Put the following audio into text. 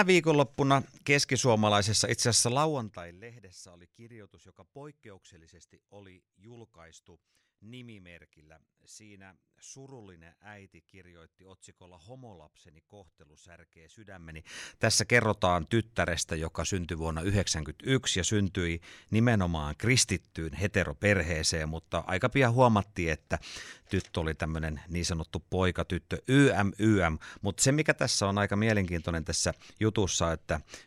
viikonloppuna keskisuomalaisessa itse asiassa lauantai-lehdessä oli kirjoitus, joka poikkeuksellisesti oli julkaistu nimimerkillä. Siinä surullinen äiti kirjoitti otsikolla Homolapseni kohtelu särkee sydämeni. Tässä kerrotaan tyttärestä, joka syntyi vuonna 1991 ja syntyi nimenomaan kristittyyn heteroperheeseen, mutta aika pian huomattiin, että tyttö oli tämmöinen niin sanottu poikatyttö YMYM. YM. Mutta se, mikä tässä on aika mielenkiintoinen tässä jutussa, että